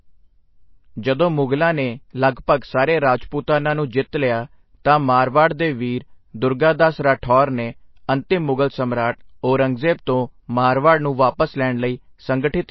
ਜਦੋਂ ਮੁਗ਼ਲਾਂ ਨੇ ਲਗਭਗ ਸਾਰੇ ਰਾਜਪੂਤਾਨਾ ਨੂੰ ਜਿੱਤ ਲਿਆ ਤਾ, ਮਾਰਵਾੜ ਦੇ ਵੀਰ ਦੁਰਗਾਦਾਸ ਰਾਠੌਰ ਨੇ ਅੰਤਿਮ ਮੁਗਲ ਸਮਰਾਟ ਔਰੰਗਜ਼ੇਬ ਤੋਂ ਮਾਰਵਾੜ ਨੂੰ ਵਾਪਸ ਲੈਣ ਲਈ ਸੰਗਠਿਤ